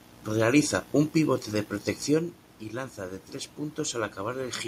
Realiza un pivote de protección y lanza de tres puntos al acabar el